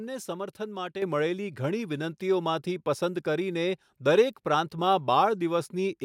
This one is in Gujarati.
સમર્થન માટે મળેલી ઘણી વિનંતીઓમાંથી પસંદ કરીને દરેક પ્રાંતમાં બાળ દિવસની